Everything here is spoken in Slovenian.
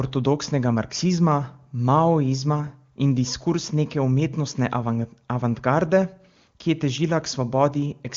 ortodoksnega marksizma, maoizma in diskurz neke umetnostne avantgarde, ki je težila k svobodi